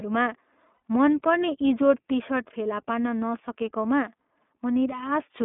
मनपर्ने इजोड टिसर्ट फेला पार्न नसकेकोमा म निराश छु।